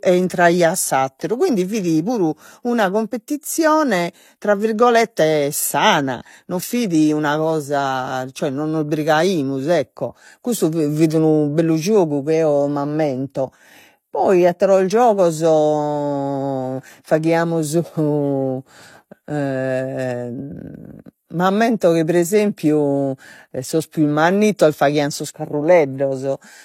e intraiat s'atteru, quindi fit puru una competizione tra virgolette sana, non fit una cosa cioè non nos brigaimus ecco, custu fit unu bellu giogu chi eo m'ammento, poi atteros giogos faghiamus m'ammento chi pre esempiu sos pius mannittos faghian sos carrulleddos